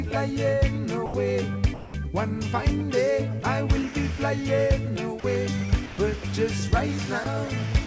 flying away. One fine day I will be flying away. But just right now,